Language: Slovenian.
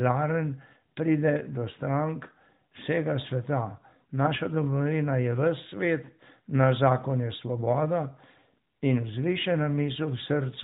kapilaren, pride do strank vsega sveta, naša domovina je ves svet, naš zakon je svoboda, in vzvišena misel v srcu